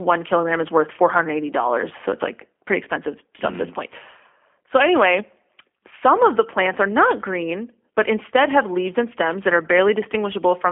one kilogram is worth $480. So it's like pretty expensive stuff mm. at this hmm. point. So, anyway, some of the plants are not green, but instead have leaves and stems that are barely distinguishable from